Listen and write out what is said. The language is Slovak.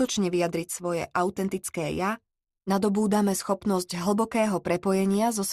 skutočne vyjadriť svoje autentické ja, nadobúdame schopnosť hlbokého prepojenia so